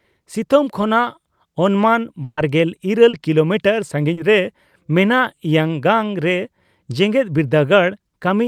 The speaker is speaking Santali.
ᱥᱤᱝᱛᱚᱢ ᱠᱷᱚᱱᱟᱜ ᱚᱱᱢᱟᱱ ᱵᱟᱨᱜᱮᱞ ᱤᱨᱟᱹᱞ ᱠᱤᱞᱳᱢᱤᱴᱟᱨ ᱥᱟᱸᱜᱤᱧᱨᱮ ᱢᱮᱱᱟᱜ ᱤᱭᱟᱝ ᱜᱟᱝᱼᱨᱮ ᱡᱮᱜᱮᱫ ᱵᱤᱨᱫᱟᱹᱜᱟᱲ ᱠᱟᱢᱤᱭ